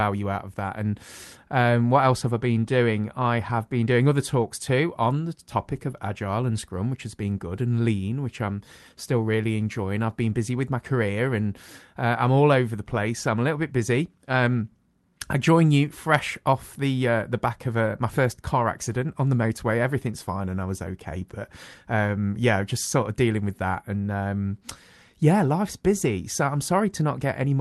value out of that. And um, what else have I been doing? I have been doing other talks too on the topic of Agile and Scrum, which has been good, and Lean, which I'm still really enjoying. I've been busy with my career and uh, I'm all over the place. I'm a little bit busy. Um, I join you fresh off the uh, the back of a, uh, my first car accident on the motorway. Everything's fine and I was okay, but um, yeah, just sort of dealing with that and um, yeah, life's busy. So I'm sorry to not get any